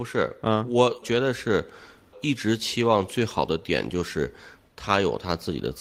是，嗯，我觉得是一直期望最好的点就是。他有他自己的